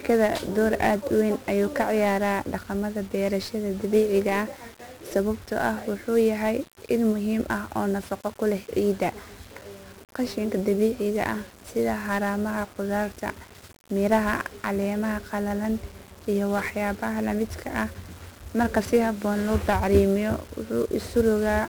jikada door aad u weyn ayuu ka ciyaaraa dhaqamada beerashada dabiiciga ah sababtoo ah wuxuu yahay il muhiim ah oo nafaqo u leh ciidda. Qashinka dabiiciga ah sida haramaha khudaarta, miraha, caleemaha qalalan iyo waxyaabaha la midka ah marka si habboon loo bacrimiyo wuxuu isu rogaa